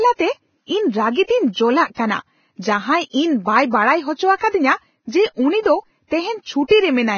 ᱤᱧ ᱨᱟᱹᱜᱤᱛᱤᱧ ᱡᱚᱞᱟᱜ ᱠᱟᱱᱟ ᱡᱟᱦᱟᱸᱭ ᱤᱧ ᱵᱟᱭ ᱵᱟᱰᱟᱭ ᱦᱚᱪᱚ ᱟᱠᱟᱫᱤᱧᱟᱹ ᱡᱮ ᱩᱱᱤ ᱫᱚ ᱛᱮᱦᱮᱧ ᱪᱷᱩᱴᱤᱨᱮ ᱢᱮᱱᱟᱭᱟ